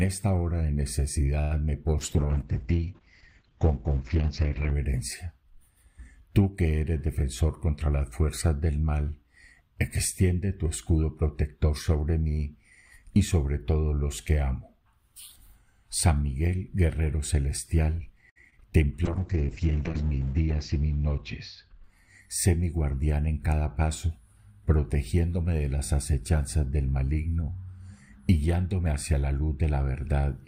esta hora de necesidad me postro ante ti con confianza y reverencia. Tú que eres defensor contra las fuerzas del mal extiende tu escudo protector sobre mí y sobre todos los que amo. San Miguel, guerrero celestial, te imploro que defiendas mis días y mis noches. Sé mi guardián en cada paso, protegiéndome de las acechanzas del maligno y guiándome hacia la luz de la verdad